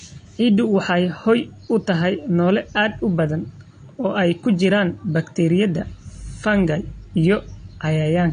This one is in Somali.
Ciiddu waxay hoy u tahay noole aad u badan, oo ay ku jiraan bakteeriyada, fungi, iyo cayayaanka.